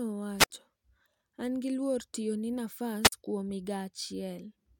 owacho, " an gi luor tiyo ni nafas ni kuon higa achiel"